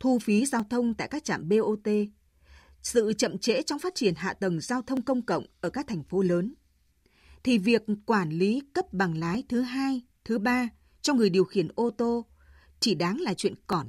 thu phí giao thông tại các trạm BOT, sự chậm trễ trong phát triển hạ tầng giao thông công cộng ở các thành phố lớn, thì việc quản lý cấp bằng lái thứ hai Thứ ba, cho người điều khiển ô tô chỉ đáng là chuyện còn